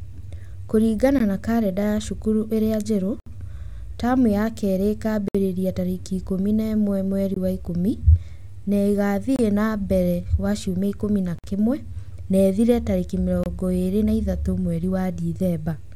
Kũringana na arenda ya cukuru ĩrĩa njerũ, taamu ya kerĩ ĩkambĩrĩria tarĩki ĩkũmi na ĩmwe mweri wa ĩkũmi na igathiĩ na mbere kwa ciumia ĩkũmi na kĩmwe, na ĩthire tarĩki mĩrongo ĩrĩ na ithatũ mweri wa ndithemba.